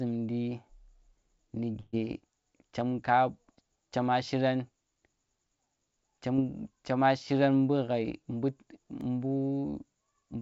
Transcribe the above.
zun ɗi nuge chemka, chema shiran, chem chema shiram mbu ghai mbu